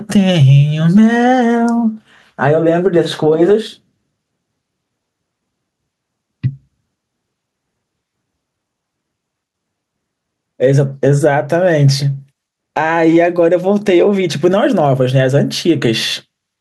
tem o mel. Aí eu lembro dessas coisas. Exa- exatamente. Aí agora eu voltei a ouvir, tipo, não as novas, né? As antigas.